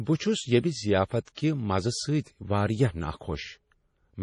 بہٕ چھس ییمِہ ضیافت کِہ مزٕ سۭتۍ واریاہ ناخوش